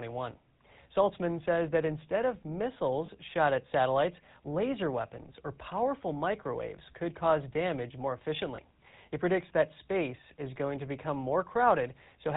Saltzman says that instead of missiles shot at satellites, laser weapons or powerful microwaves could cause damage more efficiently. He predicts that space is going to become more crowded, so